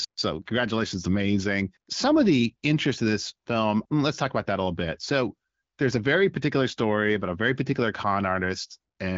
So, congratulations, amazing. Some of the interest of this film, mm, let's talk about that a little bit. So, there's a very particular story about a very particular con artist and